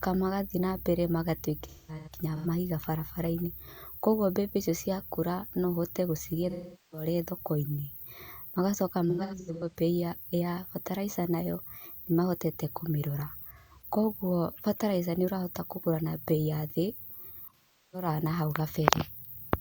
magathiĩ na mbere magatwĩkirĩra nginya mahiga barabarainĩ. Kũoguo mbembe icio ciakũra no ũhote gũcigetha thokoinĩ. Magacoka magathiĩ ũguo mbei ya bataraitha nayo, nĩ mahotete kũmirora. Kũguo bataraitha nĩ ũrahota kũgũra na bei ya thĩ, na hau kabere.